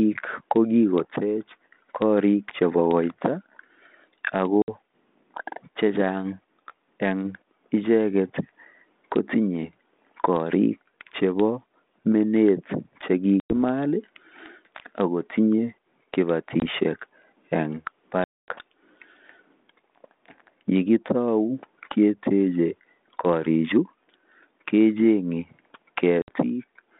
biik kokigotech korrik chebo koita ago chachang en icheget kotinye korrik chebo meneet chekigimaal iih ak kotiye kibatishek en baraak, ye kitou keteche koriik chu kechenge ketiik